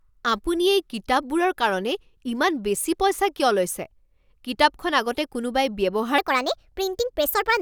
আপুনি এই কিতাপবোৰৰ কাৰণে ইমান বেছি পইচা কিয় লৈছে? কিতাপখন আগতে কোনোবাই ব্যৱহাৰ কৰা নে প্ৰিণ্টিং প্ৰেছৰ পৰা